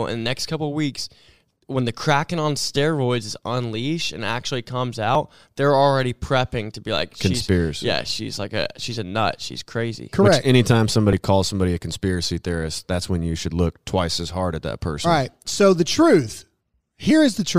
in the next couple weeks when the Kraken on steroids is unleashed and actually comes out, they're already prepping to be like Conspiracy. Yeah, she's like a she's a nut. She's crazy. Correct. Which anytime somebody calls somebody a conspiracy theorist, that's when you should look twice as hard at that person. All right. So the truth, here is the